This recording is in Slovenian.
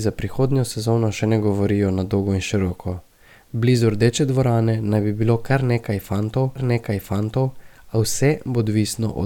za prihodnjo sezono še ne govorijo na dolgo in široko, blizu Rdeče dvorane naj bi bilo kar nekaj fantov, a vse bo odvisno